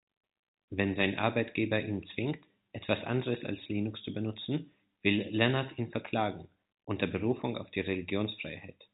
Wenn sein Arbeitgeber ihn zwingt, etwas anderes als Linux zu benutzen, will Lennart ihn verklagen, unter Berufung auf die Religionsfreiheit.